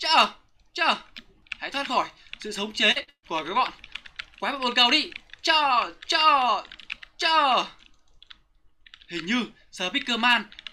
chờ chờ hãy thoát khỏi sự sống chế của cái bọn quái vật bồn cầu đi chờ chờ chờ hình như speaker man